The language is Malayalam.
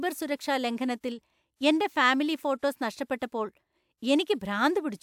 സുരക്ഷാ ലംഘനത്തിൽ എന്‍റെ ഫാമിലി ഫോട്ടോസ് നഷ്ടപ്പെട്ടപ്പോൾ എനിക്ക് ഭ്രാന്ത് പിടിച്ചു.